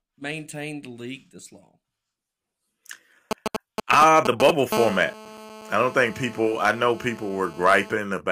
maintain the league this long? Ah, uh, the bubble format. I don't think people. I know people were griping